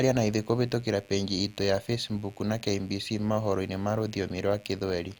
Aria naithuĩ kuvitukĩra paji itu ya Facebook na KBC mohoroini ma rũthiomi rwa kithweli.